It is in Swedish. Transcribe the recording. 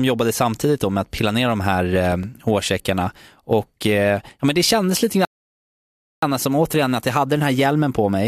jobbade samtidigt då med att pilla ner de här eh, hårsäckarna. Och eh, ja, men det kändes lite grann som återigen att jag hade den här hjälmen på mig